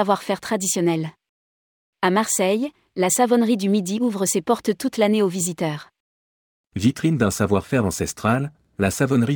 savoir-faire traditionnel. À Marseille, la savonnerie du Midi ouvre ses portes toute l'année aux visiteurs. Vitrine d'un savoir-faire ancestral, la savonnerie